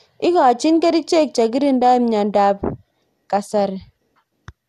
Ikochin kerixhek chekirindoi mnyendo ab kasari.